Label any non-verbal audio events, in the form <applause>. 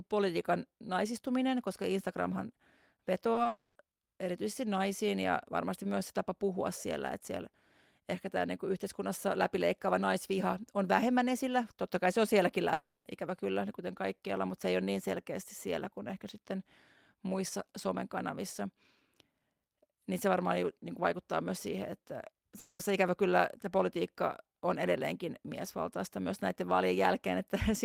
kuin politiikan naisistuminen, koska Instagramhan vetoaa erityisesti naisiin ja varmasti myös se tapa puhua siellä, että siellä – ehkä tämä niin kuin yhteiskunnassa läpileikkaava naisviha on vähemmän esillä. Totta kai se on sielläkin ikävä kyllä, niin kuten kaikkialla, mutta se ei ole niin selkeästi siellä kuin ehkä sitten muissa somen kanavissa. Niin se varmaan niin kuin vaikuttaa myös siihen, että Saksassa ikävä kyllä tämä politiikka on edelleenkin miesvaltaista myös näiden vaalien jälkeen, että <laughs>